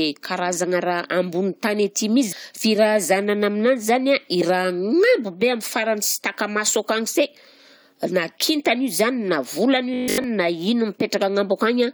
karazagna raha ambony tany aty mi zany firaha zahanana aminanzy zany a, i raha agnambo be am'farany sy taka-maso akagny se, na kintana io zany na volana io zany na ino mipetraka agnambo akagny a